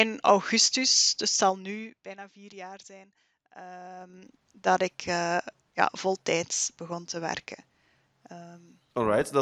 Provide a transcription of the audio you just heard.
in augustus, dus het zal nu bijna vier jaar zijn, ehm, dat ik uh, ja, voltijds begon te werken. Ehm, Alright, dat